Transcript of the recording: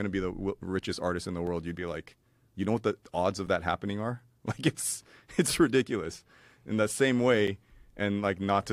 to be the w- richest artist in the world, you'd be like, you know what the odds of that happening are? Like it's it's ridiculous. In the same way, and like not to